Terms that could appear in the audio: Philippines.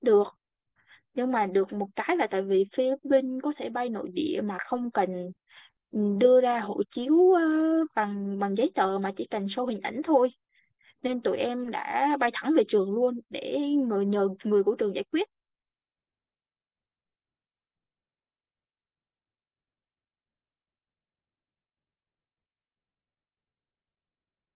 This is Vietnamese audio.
được nhưng mà được một cái là tại vì Philippines có thể bay nội địa mà không cần ừ, đưa ra hộ chiếu ờ, bằng bằng giấy tờ mà chỉ cần show hình ảnh thôi nên tụi em đã bay thẳng về trường luôn để người nhờ người của trường giải quyết